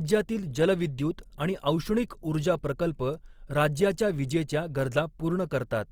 राज्यातील जलविद्युत आणि औष्णिक ऊर्जा प्रकल्प राज्याच्या विजेच्या गरजा पूर्ण करतात.